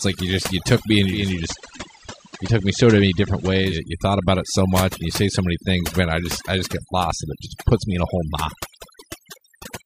like you just you took me and you just you took me so many different ways and you, you thought about it so much and you say so many things, man, I just I just get lost and it just puts me in a whole knot.